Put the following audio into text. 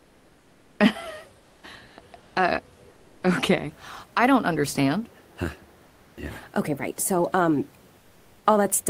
uh, okay. I don't understand. yeah. Okay, right. So, um, all that